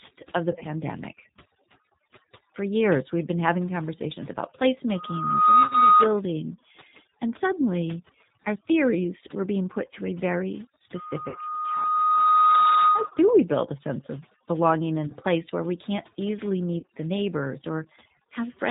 of the pandemic. For years, we'd been having conversations about placemaking and community building, and suddenly our theories were being put to a very specific test how do we build a sense of belonging in place where we can't easily meet the neighbors or have friends